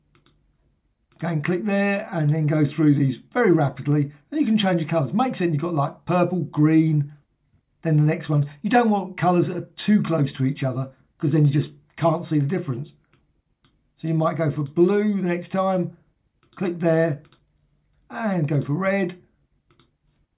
Go and click there and then go through these very rapidly and you can change your colours. Makes sense, you've got like purple, green, then the next one. You don't want colours that are too close to each other because then you just can't see the difference. So you might go for blue the next time click there and go for red.